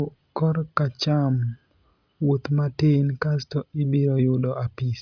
korkacham ,wuoth matin kasto ibiro yudo apis